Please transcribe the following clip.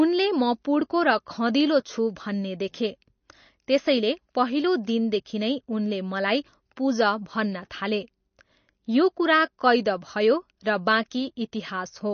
उनले म पुड्को र खँदिलो छु भन्ने देखे, त्यसैले, पहिलो दिनदेखि नै उनले मलाई 'पुज' भन्न थाले। यो कुरा कैद भयो र बाँकी इतिहास हो।